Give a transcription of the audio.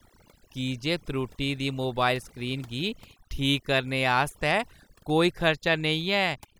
की जे त्रुट्टी दी मोबाइल स्क्रीन गी ठीक करने आस्तै कोई खर्चा नेईं ऐ